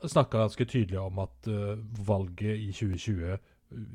snakka ganske tydelig om at valget i 2020